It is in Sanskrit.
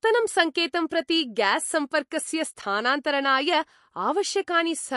नूतनं सङ्केतं प्रति ग्यास् सम्पर्कस्य स्थानान्तरणाय आवश्यकानि